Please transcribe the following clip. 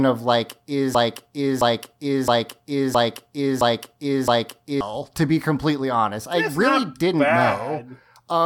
of like is well to be completely honest. It's I really didn't bad. know.